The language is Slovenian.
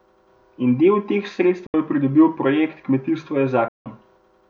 In del teh sredstev je pridobil projekt Kmetijstvo je zakon.